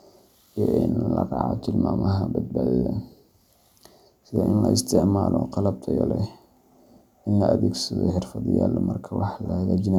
iyo in la raaco tilmaamaha badbaadada, sida in la isticmaalo qalab tayo leh, in la adeegsado xirfadlayaal marka wax la hagaajinayo,